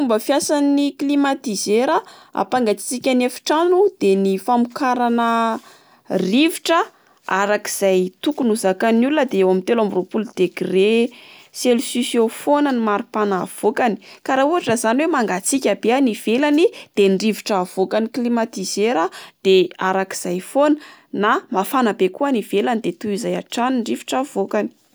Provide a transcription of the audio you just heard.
fomba fiasan'ny klimatizera ampangatsiaka ny efitrano de ny famokarana rivotra arak'izay tokony ho zakan'ny olona de eo amin'ny telo amby roapolo degré celsius eo fona ny maripana avoakany, ka raha ohatra izany oe mangatsiaka be any ivelany de ny rivotra avoakan'ny klimatizera de arak'izay fona na mafana be koa any ivelany de toy izay hatrany ny rivotra avoakany.